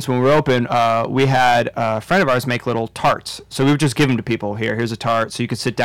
when we were open, uh, we had a friend of ours make little tarts. So we would just give them to people. Here, here's a tart, so you could sit